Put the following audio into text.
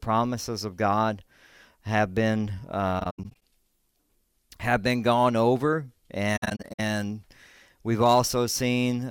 promises of God have been um, have been gone over and and We've also seen